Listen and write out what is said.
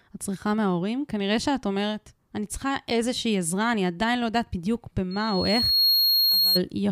את צריכה מההורים, כנראה שאת אומרת, אני צריכה איזושהי עזרה, אני עדיין לא יודעת בדיוק במה או איך, אבל